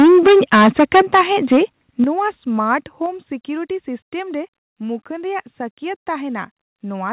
ᱤᱧ ᱵᱟᱹᱧ ᱟᱸᱥ ᱟᱠᱟᱱ ᱛᱟᱦᱮᱸ ᱡᱮ ᱱᱚᱶᱟ ᱥᱢᱟᱨᱴ ᱦᱳᱢ ᱥᱤᱠᱤᱭᱩᱨᱤᱴᱤ ᱥᱤᱥᱴᱮᱢ ᱨᱮ ᱢᱩᱠᱷᱟᱹᱱ ᱨᱮᱭᱟᱜ ᱥᱟᱹᱠᱤᱭᱟᱹᱛ ᱛᱟᱦᱮᱱᱟ ᱾ ᱱᱚᱶᱟ